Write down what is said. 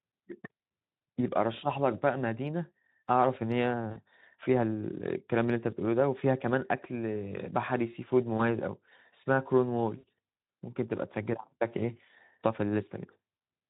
يبقى رشح لك بقى مدينة اعرف ان هي فيها ال- الكلام اللي انت بتقوله ده وفيها كمان اكل بحري سي فود مميز اوي اسمها كرون وول ممكن تبقى تسجلها عندك ايه طف الليسته كده